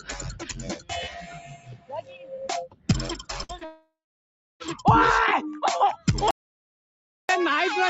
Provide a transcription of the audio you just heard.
Oi! O nice one